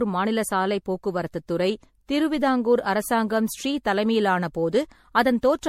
மாநில சாலைப் போக்குவரத்துத் துறை, திருவிதாங்கூர் அரசாங்கம் ஸ்ரீ தலைமையிலானபோது, அதன்